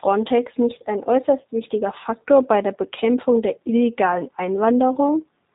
Frontex nicht ein äußerst wichtiger Faktor bei der Bekämpfung der illegalen Einwanderung?